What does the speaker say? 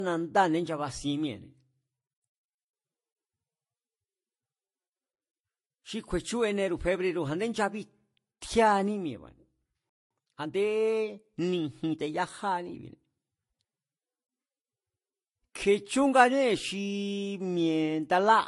nanda a̱nde nchabasien míée̱ne̱, xi kju̱e̱chú enero̱ febrero̱ a̱ndé nchabitjíáaní mi̱e̱ba̱ne̱, a̱nde ni̱jín te̱ yajáani i̱bi̱ne̱, kje̱ chúannée̱ xi mi̱e̱ nda lá'a̱